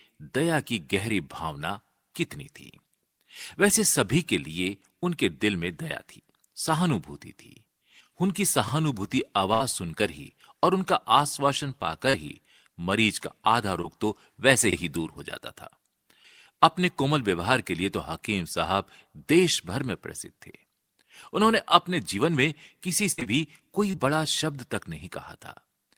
दया की गहरी भावना कितनी थी वैसे सभी के लिए उनके दिल में दया थी सहानुभूति थी उनकी सहानुभूति आवाज सुनकर ही और उनका आश्वासन पाकर ही मरीज का आधा रोग तो वैसे ही दूर हो जाता था अपने कोमल व्यवहार के लिए तो हकीम साहब देश भर में प्रसिद्ध थे उन्होंने अपने जीवन में किसी से भी कोई बड़ा शब्द तक नहीं कहा था